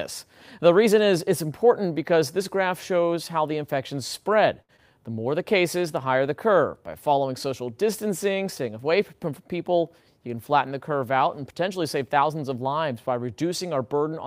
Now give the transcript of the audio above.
this. The reason is it's important because this graph shows how the infections spread. The more the cases, the higher the curve. By following social distancing, staying away from people, you can flatten the curve out and potentially save thousands of lives by reducing our burden on